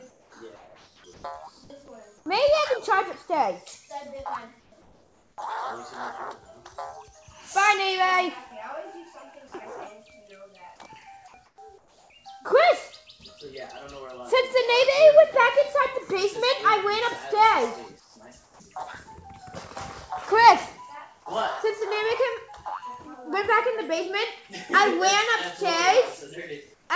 this comes with Maybe I can charge upstairs. Nice Chris. What? Since the name came, went back in the basement, I ran upstairs. I